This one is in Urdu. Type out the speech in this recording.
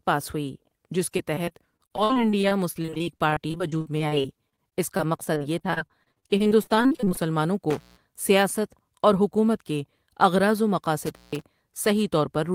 پاس ہوٸی جس کے تحت all India Muslim League party وجود میں آٸی اس کا مقصد یہ تھا کہ ہندوستان کے مسلمانوں کوسیاست اور حکومت کے اغراض و مقاصدسے صحیح طور پر